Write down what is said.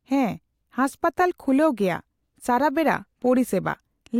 ᱦᱮᱸ ᱦᱳᱥᱯᱤᱴᱟᱞ ᱠᱷᱩᱞᱟᱣ ᱜᱣᱭᱟ᱾ ᱥᱟᱨᱟᱵᱮᱲᱟ ᱯᱚᱨᱤ ᱥᱮᱵᱟ,